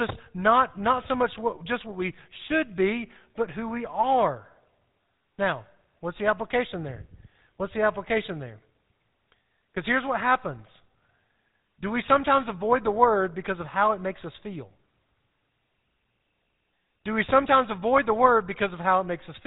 us not, not so much what, just what we should be, but who we are. Now, what's the application there? What's the application there? Because here's what happens Do we sometimes avoid the word because of how it makes us feel? Do we sometimes avoid the word because of how it makes us